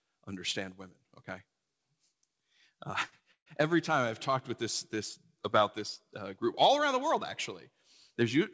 understand women, okay? Uh, every time I've talked with this, this about this uh, group, all around the world actually, there's you,